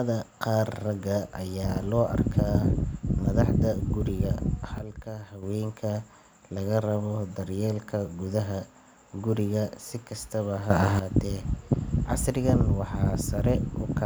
qaar ragga ayaa loo arkaa madaxda guriga halka haweenka laga rabo daryeelka gudaha guriga si kastaba ha ahaatee, casrigan waxaa sare u